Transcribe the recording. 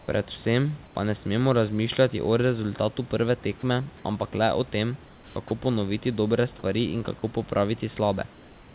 Predvsem pa ne smemo razmišljati o rezultatu prve tekme, ampak le o tem, kako ponoviti dobre stvari in kako popraviti slabe.